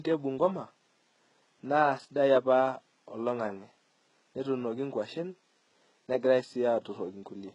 e Bungoma, naa sidai apa oloing`ang`e netuunoki nkuashe negirai sii aakurtoki nkulie.